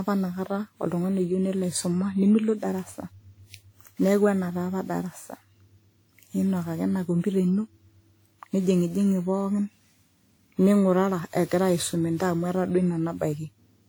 naapa inakata oltung'ani oyieu nelo aisuma nemilo darasa neeku ena taapa darasa inok ake ena computer ino nijing'ijing'i pookin ning'urara egirae aisum intae amu etaa duo ina nabaiki